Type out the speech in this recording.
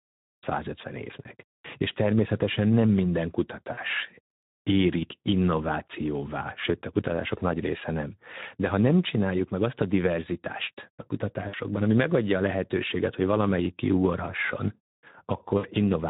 150 évnek. És természetesen nem minden kutatás érik innovációvá, sőt a kutatások nagy része nem. De ha nem csináljuk meg azt a diverzitást a kutatásokban, ami megadja a lehetőséget, hogy valamelyik kiugorhasson, akkor innováció